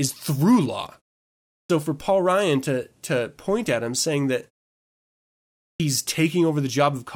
is through law. so for Paul Ryan to, to point at him saying that he's taking over the job of